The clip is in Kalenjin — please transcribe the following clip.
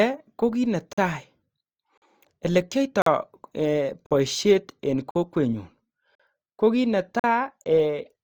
ko kit netai olekiaitoi boishet eng kokwenyo. Ko kit ne tai